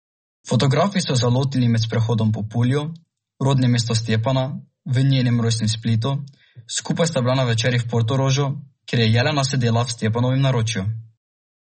Fotografi so ju zalotili med sprehodom po Pulju, rodnem mestu Stjepana, v njenem rojstnem Splitu, skupaj sta bila na večerji v Portorožu, kjer je Jelena sedela v Stjepanovem naročju.